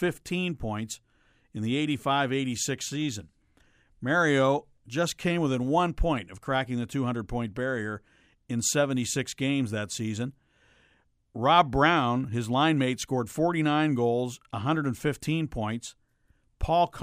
points in the 85 86 season. Mario just came within one point of cracking the 200 point barrier in 76 games that season. Rob Brown, his line mate, scored 49 goals, 115 points Paul